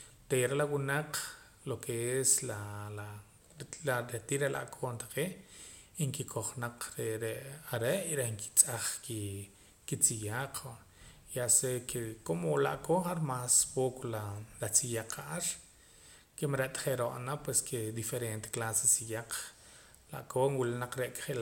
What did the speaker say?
onteera la winaq lo ke es la laa re'tii la la'koon taqee' y nkikoj naq are' y reh nkitz'aj kitziyaaq ya sea ke como la'koon ja'ar mas poco la tziyaq ja'ar ke man re'ta je' ro'na ke mas pue mas diferente clase tziyaq la'koon wula naq re'ka je'